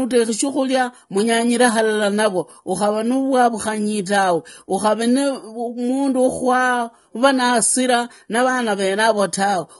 nudeni shunulia unyangire halala navo, ukavaa navwarukano, ukavamundu wakuvaa naasira na varia renavo tawe